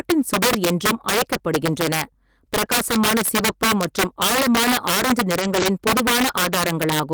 காட்டின் சுடர் என்றும் அழைக்கப்படுகின்றன, பிரகாசமான சிவப்பு மற்றும் ஆழமான ஆரஞ்சு நிறங்களின் பொதுவான ஆதாரங்களாகும்.